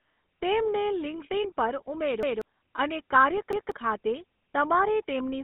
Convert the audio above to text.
તેમને લિંક્ડઇન પર ઉમેરો અને કાર્યક્રમ ખાતે તમારે તેમની